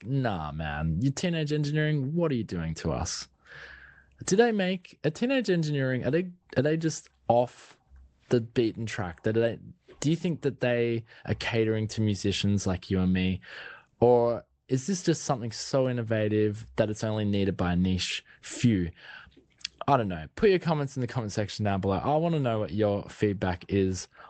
nah man you teenage engineering what are you doing to us do they make a teenage engineering are they are they just off the beaten track that they do you think that they are catering to musicians like you and me or is this just something so innovative that it's only needed by a niche few I don't know. Put your comments in the comment section down below. I want to know what your feedback is